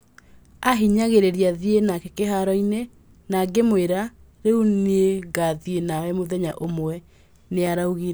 Ahinyagĩrĩria thiĩ nake kĩharoinĩ, na ngĩmwĩra, rĩu nĩngathiĩ nawe mũthenya ũmwe, "nĩaraugire